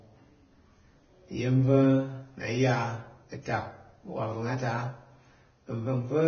ɪya̱n va̱ t ya ka̱tak wa’avəng a’ ta a’. Nva̱ngva̱